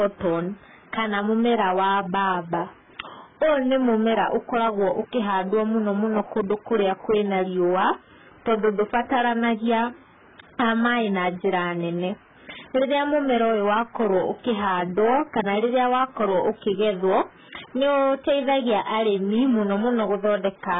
cotton kana mũmera wa mbamba, ũyũ nĩ mũmera ũkoragwo ũkĩhandwo mũno mũno kũndũ kũrĩa kwĩna riũa, tondũ ndũbataranagia maĩ na njĩra nene, rĩrĩa mũmera ũyũ wakorwo ũkĩhandwo, kana rĩrĩa wakorwo ũkĩgethwo, nĩũteithagia arĩmi mũno mũno gũthondeka